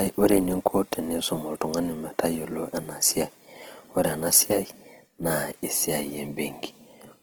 Ore eninko teniisum oltungani metsyolo enasiaai, ore enaa siaai naa esiaai embenki,